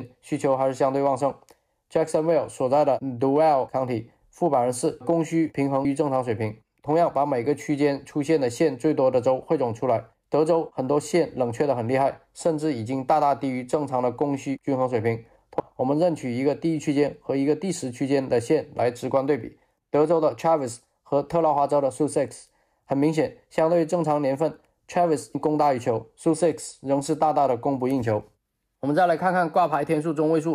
需求还是相对旺盛。Jacksonville 所在的 d u e l l County 负百分之四，供需平衡于正常水平。同样，把每个区间出现的线最多的州汇总出来。德州很多线冷却的很厉害，甚至已经大大低于正常的供需均衡水平。同我们任取一个第一区间和一个第十区间的线来直观对比，德州的 Travis 和特拉华州的 Sussex，很明显，相对于正常年份，Travis 供大于求，Sussex 仍是大大的供不应求。我们再来看看挂牌天数中位数